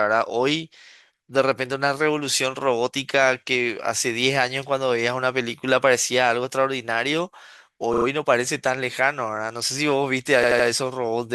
¿verdad? Hoy de repente una revolución robótica que hace 10 años cuando veías una película parecía algo extraordinario, hoy no parece tan lejano, ¿verdad? No sé si vos viste a esos robots